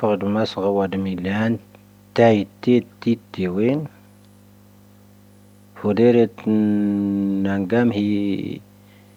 ⵎⴰⵙⴳⴰⵡⴰⴷ ⵎⵉⵍⴰⴰⵏ, ⵜⴰⵢⵜⵉ ⵜⵉⵜⵉ ⵡⴰⵉⵏ. ⴼⵓⴷⵉⵔⵉⵜ ⵏⴰⵏⴳⴰⵎ ⵀⵉ